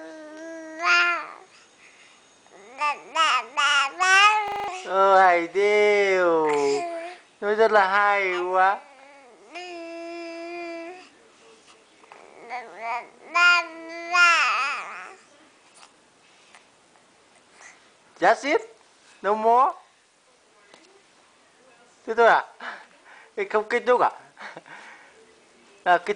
này đều nó rất là hay quá That's it? No more? Thế thôi à? Không kết thúc à? à kết